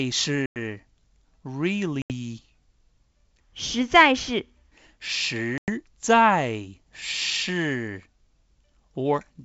是，really。实在是。实在是，or